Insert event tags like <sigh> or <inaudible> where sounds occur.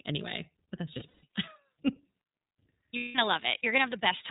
anyway but that's just me <laughs> you're gonna love it you're gonna have the best